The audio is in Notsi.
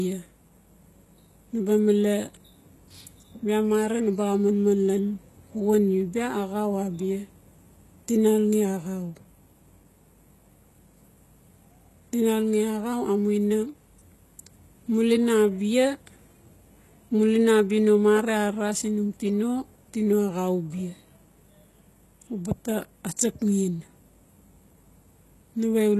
naba male bia marang naba xa manman lan wan u bia axau abia tinalge axau. Tinalnge axau amuina mulina abai mulina abia no marang ara siin num tino tino axau bia u ba ta atsap ngen. Nawe u